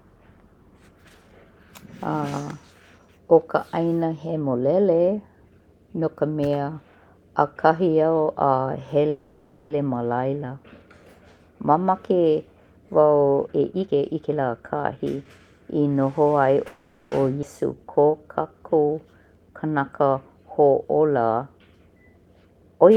<a>ʻO ka ʻAina Hemolele no ka mea ʻakahi au a hele malaila. Mamake wau e ʻike i kēlā kahi i noho ai ʻo Iesu ko kākou kanaka hoʻōla. ʻOia